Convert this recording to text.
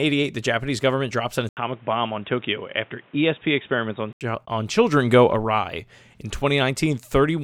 the Japanese government drops an atomic bomb on Tokyo after ESP experiments on, ch- on children go awry. In 2019, 31